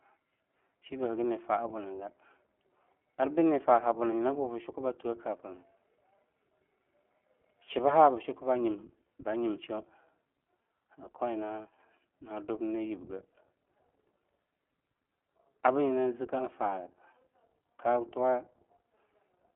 chibei nfa'abunga arbinyi fa; abuna nyinabo bchukba twei a kabrina chinaha bchukba nyimshuang haga kaunya nadubna yibgeia abnyinan zkeing fa'ada katuwa